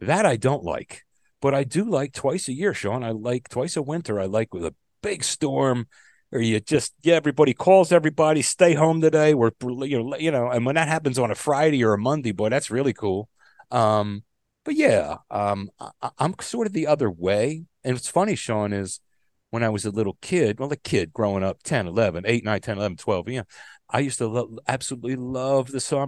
That I don't like. But I do like twice a year, Sean. I like twice a winter. I like with a big storm or you just yeah everybody calls everybody stay home today we're you know, you know and when that happens on a friday or a monday boy that's really cool um but yeah um I, am sort of the other way and it's funny sean is when i was a little kid well a kid growing up 10 11 8 9 10 11 12 yeah i used to lo- absolutely love the summer